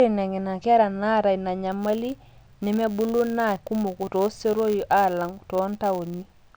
nena kera naata ina nyamali nemebulu naa kumok tooseroi alang'u toontaoni